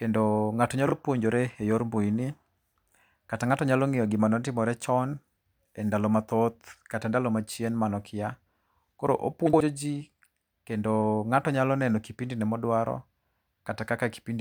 kendo ng'ato nyalo puonjore eyor mbuini. Kata ng'ato nyalo ng'eyo gima ne otimore chon endalo mathoth kata ndalo machien manokia. Koro opuonjoji, kendo ng'ato nyalo neno kipindi n ne modwaro kata kaka kipindi